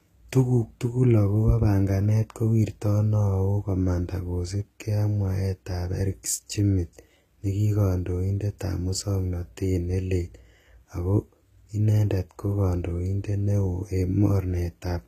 Tuguk tugul agobo pang'anet kowirto noo kamanda kosiibege ak mwaetab Erick Schmidt nekikondoindet ab musoknotet ne leel ak ko inendet ko kandoindet newo en mornetab